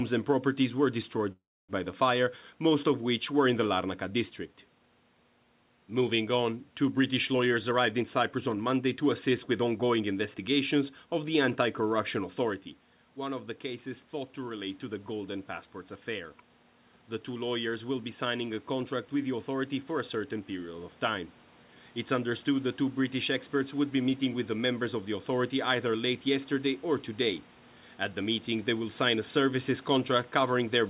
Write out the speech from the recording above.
and properties were destroyed by the fire, most of which were in the Larnaca district. Moving on, two British lawyers arrived in Cyprus on Monday to assist with ongoing investigations of the Anti Corruption Authority, one of the cases thought to relate to the Golden Passports affair. The two lawyers will be signing a contract with the authority for a certain period of time. It's understood the two British experts would be meeting with the members of the authority either late yesterday or today, at the meeting, they will sign a services contract covering their